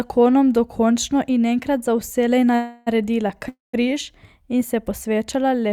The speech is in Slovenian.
zakonom dokončno in enkrat za vselej naredila križ in se posvečala le